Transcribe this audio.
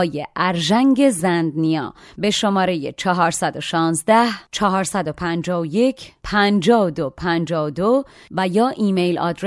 ارژنگ زندنیا به شماره 416 451 5252 و یا ایمیل آدرس